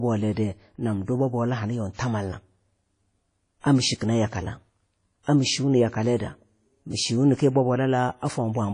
baboldi nam du babola hani yun thamal nah a mii shikaldu mii shummeh kii